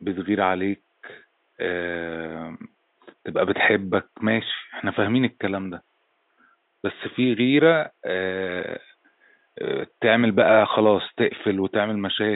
بتغير عليك آه... تبقى بتحبك ماشي احنا فاهمين الكلام ده بس في غيرة آه... آه، تعمل بقى خلاص تقفل وتعمل مشاكل